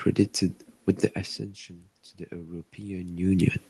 credited with the ascension to the European Union.